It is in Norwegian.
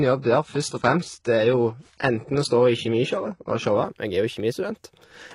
jobb der først og fremst det er jo enten å stå i kjemishowet og showe, jeg er jo kjemistudent,